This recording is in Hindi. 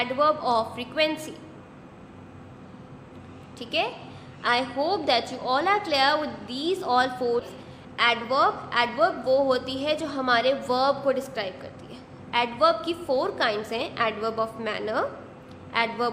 एडवर्ब ऑफ फ्रिक्वेंसी ठीक है I hope that you all are clear with these all four types adverb adverb वो होती है जो हमारे वर्ब को डिस्क्राइब करती है एडवर्ब की फोर काइंड्स हैं एडवर्ब ऑफ मैनर एडवर्ब